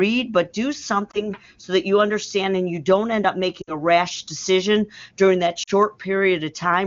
read, but do something so that you understand and you don't end up making rash decision during that short period of time